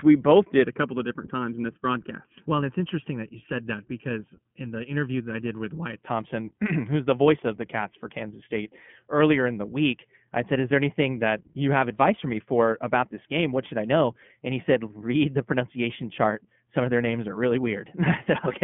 we both did a couple of different times in this broadcast. Well, it's interesting that you said that because in the interview that I did with Wyatt Thompson, who's the voice of the Cats for Kansas State, earlier in the week, I said, Is there anything that you have advice for me for about this game? What should I know? And he said, Read the pronunciation chart. Some of their names are really weird. And I said, Okay,